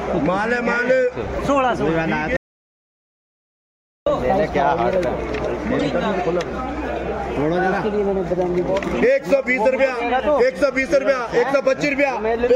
माले माले सोलह सौ क्या एक सौ बीस रुपया एक सौ बीस रुपया एक सौ पच्चीस रुपया